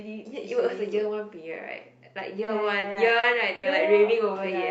ya it was a year one period right like year one year one right they were like raving over it